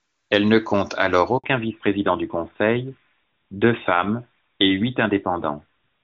Elle ne compte alors aucun vice-président du Conseil, deux femmes et huit indépendants.